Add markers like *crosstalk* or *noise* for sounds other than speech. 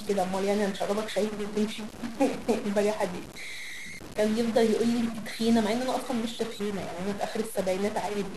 كده امال يعني هنشربك شاي وتمشي *laughs* البجاحة دي كان يفضل يقول لي انت تخينه مع ان انا اصلا مش تخينه يعني انا في اخر السبعينات عادي